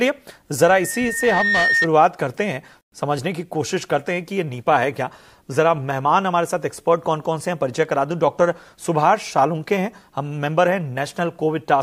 ज़रा इसी से हम शुरुआत करते हैं समझने की कोशिश करते हैं कि ये नीपा है क्या ज़रा मेहमान हमारे साथ एक्सपर्ट कौन कौन से हैं परिचय करा दूं डॉक्टर सुभाष शालुंके हैं हम मेंबर हैं नेशनल कोविड टास्क